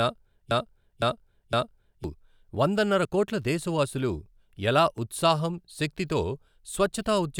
వందన్నర కోట్ల దేశవాసులు ఎలా ఉత్సాహం, శక్తితో స్వచ్ఛతా